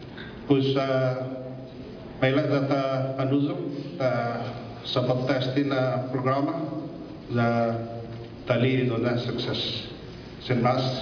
Pwys a ah, meilad a ta anwzwm, ta sabota ystyn a programma, ah. ta li ddod a success. Sy'n mas